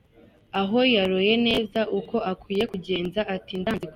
Aho yaroye neza, uko akwiye kugenza, ati: ndanze